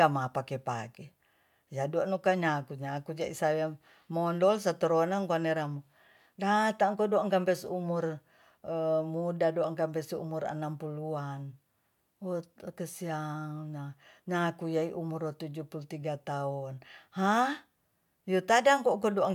pake-pake yado'no kenyaku-nyaku je sawean mondol setoronang kwaneramu natakondoang nampes umur muda do ampes umur enam puluan nyaku yai umur tujuh puluh tiga taon ha yotada ko kodong yo